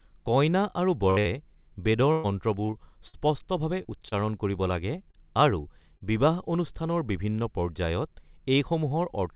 কইনা আৰু বৰে বেদৰ মন্ত্ৰবোৰ স্পষ্টভাৱে উচ্চাৰণ কৰিব লাগে আৰু বিবাহ অনুষ্ঠানৰ বিভিন্ন পৰ্যায়ত এইসমূহৰ